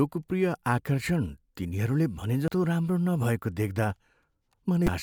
लोकप्रिय आकर्षण तिनीहरूले भने जस्तो राम्रो नभएको देख्दा म निराश